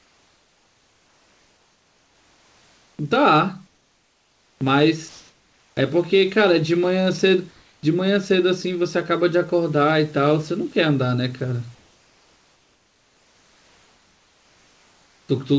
Tá, mas é porque, cara, de manhã cedo, de manhã cedo assim, você acaba de acordar e tal, você não quer andar, né, cara? Tu, tu,